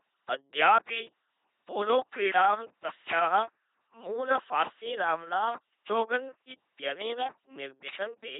अद्यापि पोलोक्रीडां तस्याः मूलफ़ार्सीनाम्ना चोगन् इत्यनेन निर्दिशन्ति,